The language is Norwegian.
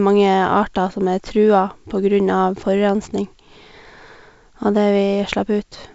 mange arter som er trua på grunn av forurensning og det vi slepp ut.